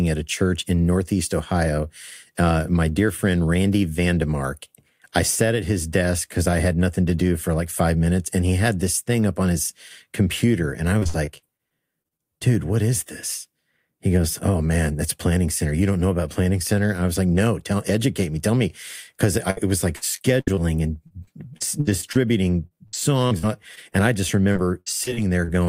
at a church in Northeast Ohio. Uh, my dear friend, Randy Vandemark, I sat at his desk because I had nothing to do for like five minutes and he had this thing up on his computer. And I was like, dude, what is this? He goes, Oh man, that's planning center. You don't know about planning center? I was like, No, tell, educate me, tell me. Cause it was like scheduling and s- distributing songs. And, and I just remember sitting there